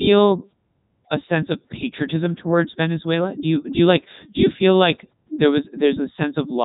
feel a sense of patriotism towards Venezuela? Do you do you like do you feel like there was there's a sense of